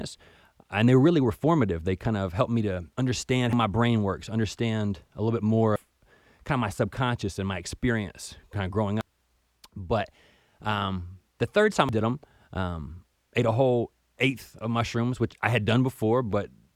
and they really were formative. They kind of helped me to understand my brain works, understand a little bit more of kind of my subconscious and my experience kind of growing But um, the third time did them, um, ate a whole eighth of mushrooms, which I had done before, but